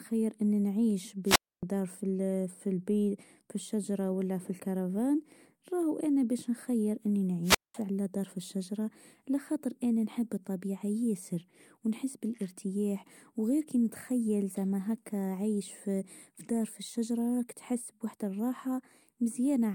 نخير اني نعيش دار في البيت في الشجرة ولا في الكرفان، أراه إنى بيش نخير إنى نعيش على طرف الشجره لخاطر انا نحب الطبيعة ياسر، ونحس بالارتياح وغير كى نتخيل زى مال هكا زعما هاكا عايش في طرف الشجر أىاك بتحس برحة الراحة مزيانة